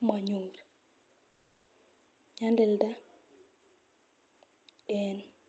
nyalilda en